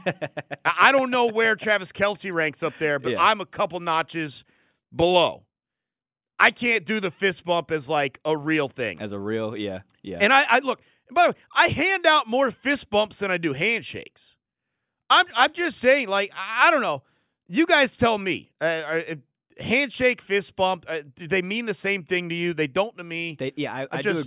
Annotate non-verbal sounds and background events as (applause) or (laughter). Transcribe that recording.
(laughs) I don't know where Travis Kelce ranks up there, but I'm a couple notches below. I can't do the fist bump as like a real thing. As a real, yeah, yeah. And I, I look. By the way, I hand out more fist bumps than I do handshakes. I'm I'm just saying, like I don't know. You guys tell me. Uh, handshake, fist bump. Uh, do they mean the same thing to you? They don't to me. They, yeah, I, I, I just, do